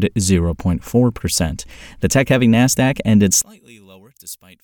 0.4%. The tech-heavy Nasdaq ended slightly lower despite